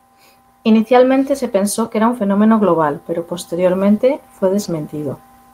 Inicialmente se pensó que era un fenómeno global, pero posteriormente fue desmentido.